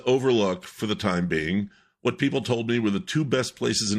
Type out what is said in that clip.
overlook, for the time being, what people told me were the two best places in